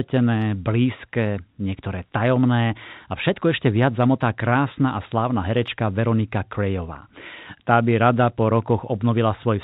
prepletené, blízke, niektoré tajomné a všetko ešte viac zamotá krásna a slávna herečka Veronika Krejová. Tá by rada po rokoch obnovila svoj